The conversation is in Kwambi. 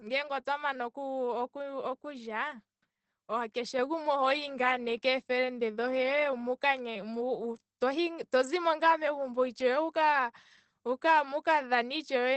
ngeenge otwa mana oku- oku- okulya, keshe gumwe ohohi ngaa ne keefende dhohe muka to zimo ngaa megumbo itshewe muka muka dhane itshewe